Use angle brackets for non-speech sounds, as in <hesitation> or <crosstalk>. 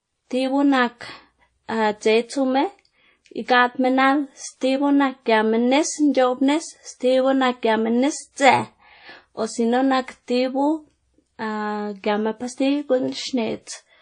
tibu nak <hesitation> dzeꞌ tsuma igaꞌdma nal stibu giama nis nc̲h̲oꞌb nis, stibu nak giama nis dzëꞌ o si no nak tibu <hesitation> giama pastiy guꞌn xneꞌdz